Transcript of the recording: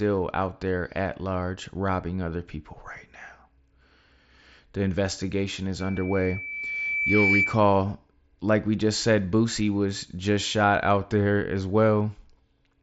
still out there at large, robbing other people right now. The investigation is underway. You'll recall, like we just said, Boosie was just shot out there as well.